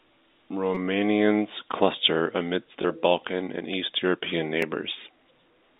Romanians cluster amidst their Balkan and East European neighbours.